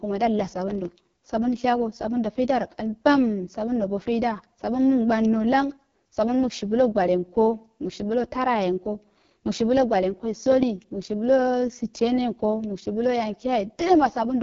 ma ndalwa satumm du sabun shago sabundo jadaro kalmbarn sati noso jeidda sabun mog mwornlo larn sabun məgshibuho gwwalenko mogshibulo tarahenko mugɔ hubulo gwalenko soli mushibu lo sitiyeren ko mushibwo yanke yahe dilema saburndo